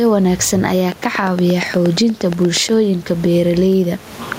wanaagsan ayaa ka caawiya xoojinta bulshooyinka beeralayda.